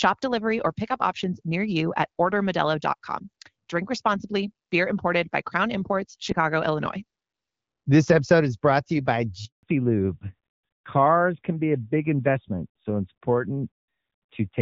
Shop delivery or pickup options near you at ordermodelo.com. Drink responsibly. Beer imported by Crown Imports, Chicago, Illinois. This episode is brought to you by Jiffy Lube. Cars can be a big investment, so it's important to take